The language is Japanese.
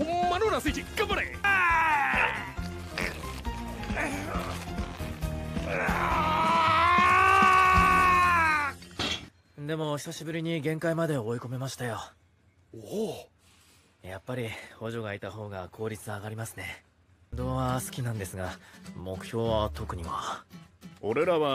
んまのラスイチ頑張れでも久しぶりに限界まで追い込めましたよおおやっぱり補助がいた方が効率上がりますね運動は好きなんですが目標は特には俺らは